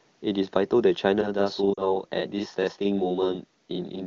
IT is vital that China does so now at this testing moment in